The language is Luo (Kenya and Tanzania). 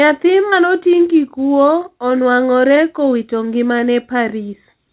Nyathi manoting' kikuwo onwang'ore kowito ngimane Paris.